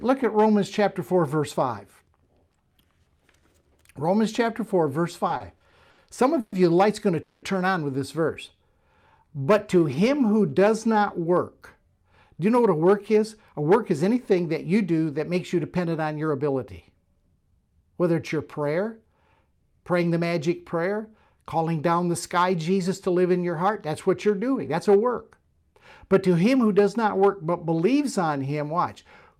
look at Romans chapter four, verse five. Romans chapter four, verse five. Some of you, light's going to turn on with this verse. But to him who does not work, do you know what a work is? A work is anything that you do that makes you dependent on your ability. Whether it's your prayer, praying the magic prayer, calling down the sky Jesus to live in your heart, that's what you're doing. That's a work. But to him who does not work but believes on him, watch,